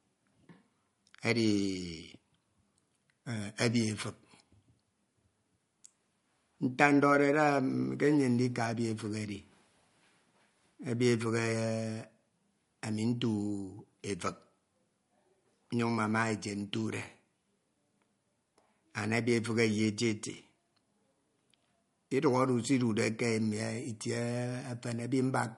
edi ebi efik ntak ndọhọde ada ke nyem ndika edi ebifik edi ami ntu efik nyuñ mmama itie ntude and ebi efik eyie tutu idukhọdu sidhde titie efen ebi mbakara